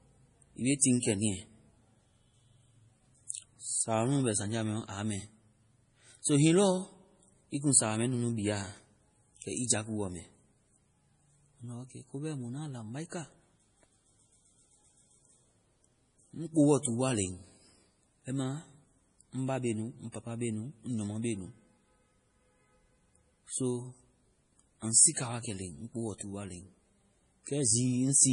ii be tiiŋkɛ niiɛ. Sawa munu bɛ saŋja mɛ ɔ, a mɛ. So hiŋi lɔ ii kuŋ sawa mɛ nunu bia, ii jakuɔ mɛ. Ndɔ okay. Ŋna laŋ, baika. Ŋ kpoɔtu wa leŋ. Bɛma ŋ ba be nu, ŋ papa be nu, ŋ nyɔmɔ be nu. So aŋ siika wakɛ leŋ. Ŋ kpoɔ tuu wa leŋ. Kɛ zii, ŋ